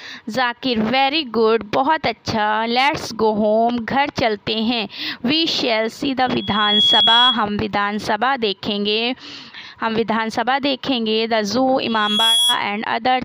Zakir very good बहुत अच्छा let's go home घर चलते हैं we shall see the Vidhan Sabha हम विधानसभा देखेंगे हम विधानसभा देखेंगे the zoo Imambara and other